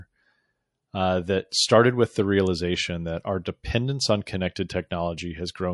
uh, that started with the realization that our dependence on connected technology has grown